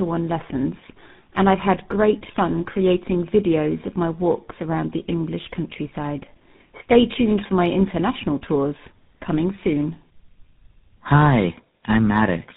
one lessons, and I've had great fun creating videos of my walks around the English countryside. Stay tuned for my international tours, coming soon. Hi, I'm Maddox.